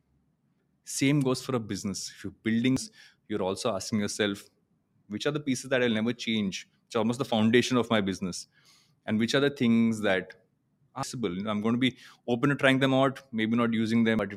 Same goes for a business. If you're building you're also asking yourself, which are the pieces that I'll never change? It's almost the foundation of my business. And which are the things that are flexible? I'm going to be open to trying them out, maybe not using them, but